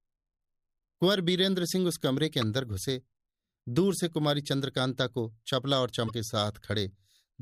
कुंवर बीरेंद्र सिंह उस कमरे के अंदर घुसे दूर से कुमारी चंद्रकांता को चपला और के साथ खड़े